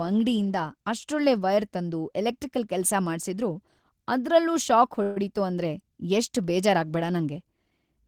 ಅಂಗ್ಡಿಯಿಂದ ಅಷ್ಟೊಳ್ಳೆ ವೈರ್‌ ತಂದು ಎಲೆಕ್ಟ್ರಿಕ್ ಕೆಲ್ಸ ಮಾಡ್ಸಿದ್ರೂ ಅದ್ರಲ್ಲೂ ಷಾಕ್‌ ಹೊಡೀತು ಅಂದ್ರೆ ಎಷ್ಟ್ ಬೇಜಾರಾಗ್ಬೇಡ ನಂಗೆ!